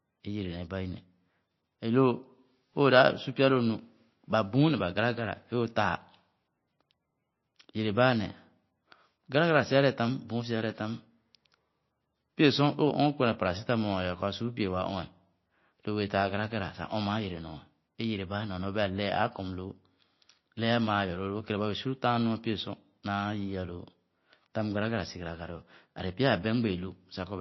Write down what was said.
ẽ yere nee ba ineh. Ẽ lõ õõ dãb su pya lõ nu, ba hu̠u̠n neh ba garagara o'taa, yereba aneh. Garagara si alɛɛ taun, bu̠u̠n si a'lɛɛ tam. Pye sor é o'ɔn kwene paracetamol aya kɔ asuu pie wa ɔn ẽ, lõ o'bee taa garagara sah ɔn unaa yere wɔ, ẽ yereba a'neh nɔ be͂e͂ a'lɛɛ'a akɔm lóó, lɛɛ maa ayɔlõõ, kèrè bã bẽẽ su tããn nua pye sor naa yii alõõ; tam garagara si garagalõ. A'lẽ pya abɛ̀m be͂e͂ lu sah kɔ